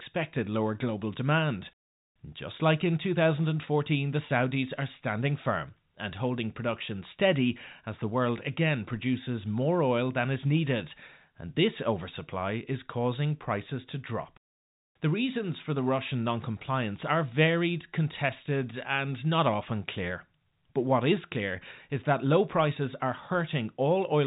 expected lower global demand. Just like in 2014, the Saudis are standing firm and holding production steady as the world again produces more oil than is needed, and this oversupply is causing prices to drop. The reasons for the Russian non-compliance are varied, contested, and not often clear. But what is clear is that low prices are hurting all oil